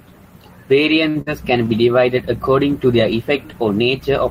Variances can be divided according to their effect or nature of